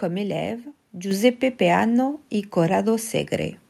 comme élèves Giuseppe Peano et Corrado Segre.